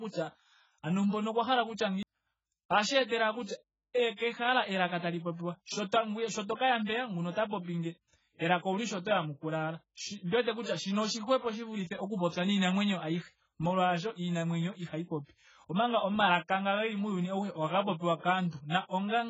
kutya ano mpono okwa hala okutya ngiini. Ohashi etele owala kutya kehe ashike elaka tali popiwa. sho to kaya mpeya nguno ota popi nge. elaka owulishi oto yamukula ashike. Ondi wete kutya shino oshihwepo shi vulithe oku popya niinamwenyo ayihe molwaasho iinamwenyo ihayi popi. Omanga omalaka nga geli muuyuni auhe ohaga popiwa kaantu na onga